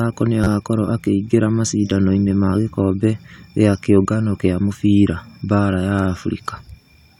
mĩthako nĩagokorwo akeingera mashidano-inĩ ma gĩkobe gĩa kĩũngano gia mũfira baara ya africa.